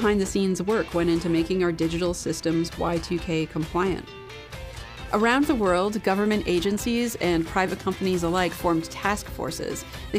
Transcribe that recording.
behind the scenes work went into making our digital systems Y2K compliant. Around the world, government agencies and private companies alike formed task forces. They